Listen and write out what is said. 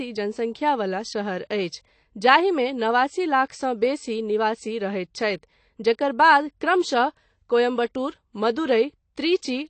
जनसङ्ख्यावला शहर अछि जाहिमे नवासी लाखसँ बेसी निवासी रहैत छथि जकर बाद क्रमशः कोयम्बटूर, मदुरै, त्रिची